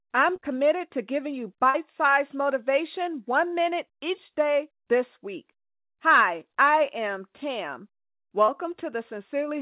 I'm committed to giving you bite sized motivation one minute each day this week. Hi, I am Tam. Welcome to the Sincerely